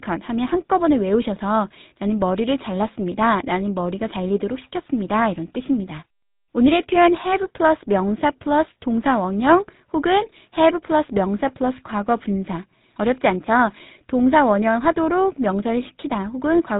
하면 한꺼번에 외우셔서 나는 머리를 잘랐습니다. 나는 머리가 잘리도록 시켰습니다. 이런 뜻입니다. 오늘의 표현 have 플러스 명사 플러스 동사 원형 혹은 have 플러스 명사 플러스 과거 분사 어렵지 않죠. 동사 원형 하도록 명사를 시키다 혹은